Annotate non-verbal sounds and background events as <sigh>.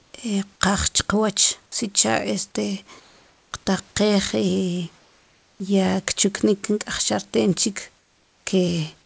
kqaaj chiq woch sicha' este qtaqij <hesitation> ya kchuknik nk'ej xarten chik ke